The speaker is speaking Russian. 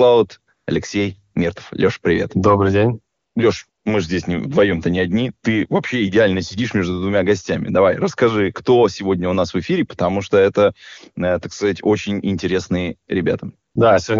Алексей Миртов. Леш, привет. Добрый день. Леш, мы же здесь вдвоем-то не одни. Ты вообще идеально сидишь между двумя гостями. Давай, расскажи, кто сегодня у нас в эфире, потому что это, э, так сказать, очень интересные ребята. Да, сегодня